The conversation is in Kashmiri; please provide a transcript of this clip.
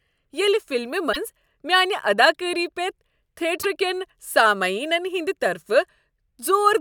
ییٚلہ فلمہ منٛز میانِہ اداکٲری پیٹھ تھیٹر کین سامعینن ہٕندِ طرفہٕ